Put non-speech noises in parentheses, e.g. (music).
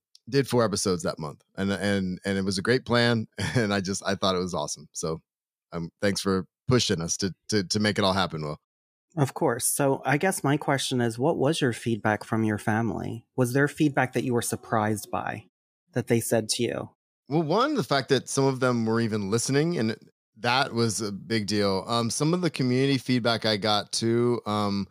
did four episodes that month, and and and it was a great plan, (laughs) and I just I thought it was awesome. So, um, thanks for pushing us to to to make it all happen, Well, Of course. So, I guess my question is, what was your feedback from your family? Was there feedback that you were surprised by that they said to you? Well, one, the fact that some of them were even listening, and that was a big deal. Um, some of the community feedback I got too. Um,